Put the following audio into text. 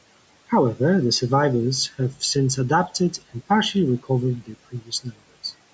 However, the survivors have since adapted and partially recovered their previous numbers.